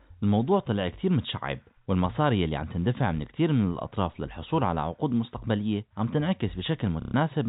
الموضوع طلع كتير متشعب والمصاري اللي عم تندفع من كتير من الأطراف للحصول على عقود مستقبلية عم تنعكس بشكل متناسب